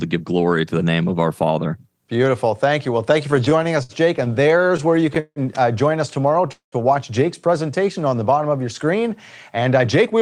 to give glory to the name of our Father. Beautiful, thank you. Well, thank you for joining us, Jake. And there's where you can uh, join us tomorrow to watch Jake's presentation on the bottom of your screen. And uh, Jake, we